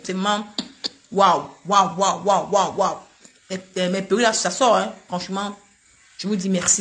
vraiment waouh, waouh, waouh, waouh, waouh, waouh. Mes, mes là, ça sort, hein. franchement. Je vous dis merci.